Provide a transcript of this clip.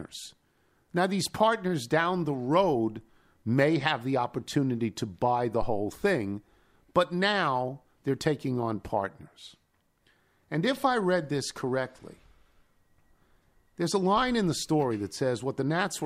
Now, these partners down the road may have the opportunity to buy the whole thing, but now they're taking on partners. And if I read this correctly, there's a line in the story that says what the Nats